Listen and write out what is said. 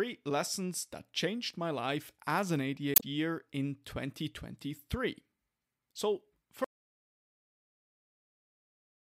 lessons that changed my life as an ADHDer in 2023. So, first as